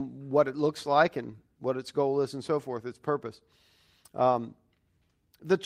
and what it looks like and what its goal is and so forth, its purpose. Um, the